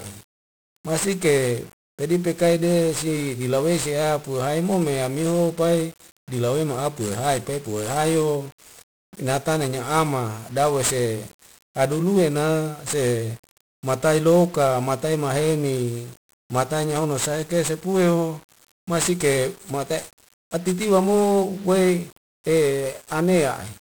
masike pedipekai de si dila wesi a puhai mo me amihio pai dila we ma apu wehai pe pui wahayo nate na nya'ama dawese hadulue na se matai loka matai mahemi matai nyahono saike sepue ho masike ma'atae atitiwa mo wei e anea i